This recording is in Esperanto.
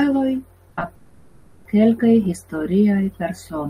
noveloj aperas kelkaj historiaj personoj.